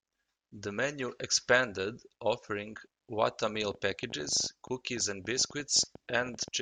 The menu expanded, offering Whatameal packages, cookies and biscuits, and